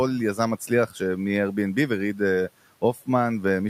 יזם מצליח מ-Airbnb וריד אה, הופמן ומי